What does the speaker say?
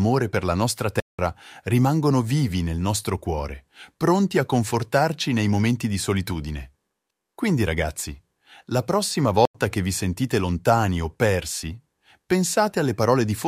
l'amore per la nostra terra rimangono vivi nel nostro cuore, pronti a confortarci nei momenti di solitudine. Quindi ragazzi, la prossima volta che vi sentite lontani o persi, pensate alle parole di